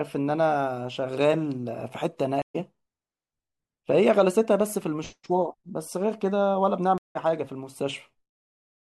ان انا شغال في حتة نائية فهي غلستها بس في المشوار بس غير كده ولا بنعمل حاجة في المستشفى